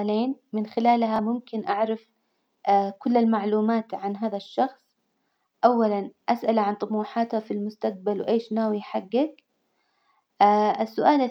سؤالين من خلالها ممكن أعرف كل المعلومات عن هذا الشخص، أولا أسأله عن طموحاته في المستجبل، وإيش ناوي يحجج؟ السؤال